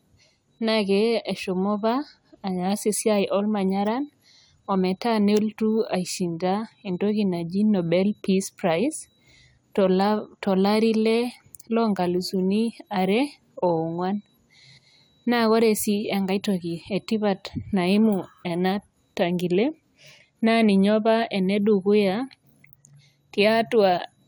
naake eshomo apa aas esiai olmanyara ometaa neltu aishinda entoki naji nobel peace prize tola tolari le lonkalisuni are ong'uan naa kore sii enkae toki etipat naimu ena tankile naa ninye opa enedukuya tiatua